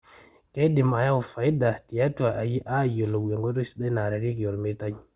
keidim enaa ayau faida tiatua aiyiolou enkoitoi sidai naarareki olmeitai